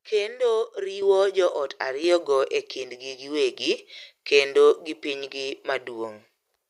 kendo riwo joot ariyogo e kindgi giwegi kendo gi pinygi maduong’.